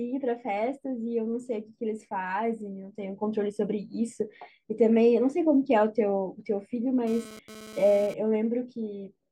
para festas e eu não sei o que que eles fazem, eu não tenho controle sobre isso. E também, eu não sei como que é o teu, o teu filho, mas é, eu lembro que